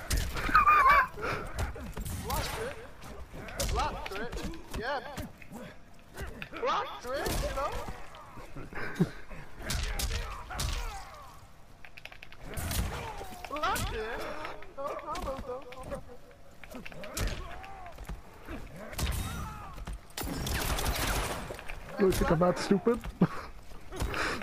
Yeah. you think I'm not stupid?